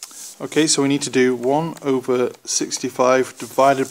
okay so we need to do 1 over 65 divided